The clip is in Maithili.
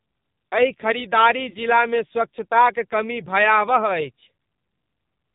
एहि खरीदारी जिलामे स्वच्छताक कमी भयावह अछि।